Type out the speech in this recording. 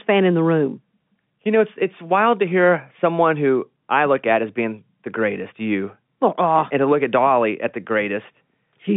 fan in the room. You know, it's it's wild to hear someone who I look at as being the greatest, you, oh, oh. and to look at Dolly at the greatest. She